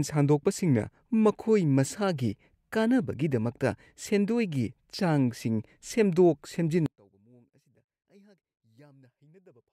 ꯁꯥꯟꯗꯣꯛꯄꯁꯤꯡꯅ ꯃꯈꯣꯏ ꯃꯁꯥꯒꯤ ꯀꯥꯟꯅꯕꯒꯤꯗꯃꯛꯇ ꯁꯦꯟꯗꯣꯏꯒꯤ ꯆꯥꯡꯁꯤꯡ ꯁꯦꯝꯗꯣꯛ-ꯁꯦꯝꯖꯤꯟ ꯇꯧꯕ ꯃꯋꯣꯡ ꯑꯁꯤꯗ ꯑꯩꯍꯥꯛ ꯌꯥꯝꯅ ꯍꯩꯅꯗꯕ